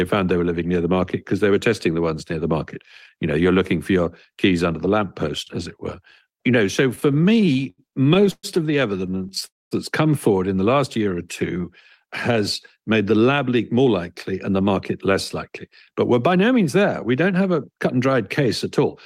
found they were living near the market because they were testing the ones near the market. You know, you're looking for your keys under the lamppost, as it were. You know, so for me, most of the evidence that's come forward in the last year or two has made the lab leak more likely and the market less likely. But we're by no means there. We don't have a cut and dried case at all.